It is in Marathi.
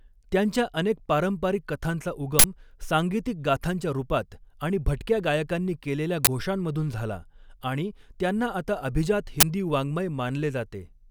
त्यांच्या अनेक पारंपारिक कथांचा उगम सांगीतिक गाथांच्या रुपात आणि भटक्या गायकांनी केलेल्या घोषांमधून झाला, आणि त्यांना आता अभिजात हिंदी वाङ्मय मानले जाते.